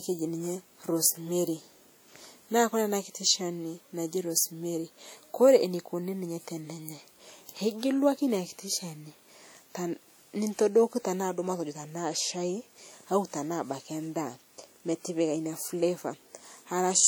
keji ninye Rosemary. Naa ore enakiti shani naji Rosemary ore eneikoni ninye tenenyai, ingilu ake ina kiti shani nintodoki duo natejo tenaa shai au tenaa ebaiki endaa metipika ina flavour arashu